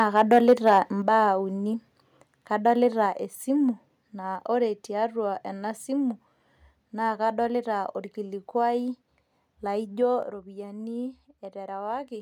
kadolita mbaa uni, kadolita esimu naa ore tiatua ena simu naa kadolita olkilikuai laijo iropiyiani eterewaki.